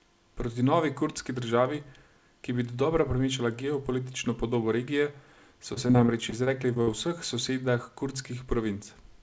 Proti novi kurdski državi, ki bi dodobra premešala geopolitično podobo regije, so se namreč izrekli v vseh sosedah kurdskih provinc.